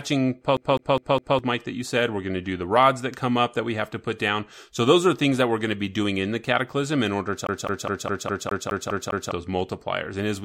matching puzzles, Mike, that you said. We're going to do the rods that come up that we have to put down. So those are things that we're going to be doing in the cataclysm in order to those multipliers. And as